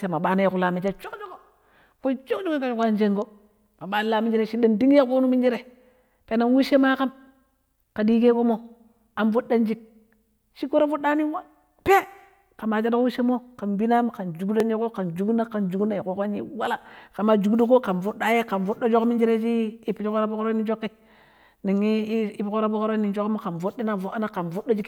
sha ma ɓanaƙu lam mije soƙshoƙo, kpasshilani ƙishi nwanchengeu ta kpasshilero ƙishi nwan chengeu ma ɓano laminjire shiɗan thigh a ƙuni minshire peneg wocce ma ƙam, ƙe diƙeƙo an an fuɗɗan shiƙ, shiƙƙo ta yuwani pee ƙema shaɗɗuƙo wosshemmo ƙen pina aam ƙen jugɗina ƙen jugɗina ya ƙuƙoo ta yuwani waala ƙema jugɗuƙo ken fuɗɗa yei ƙen fuɗɗa yei ƙen fuɗɗina ƙen fuɗɗina ƙen fuɗɗo shiḵki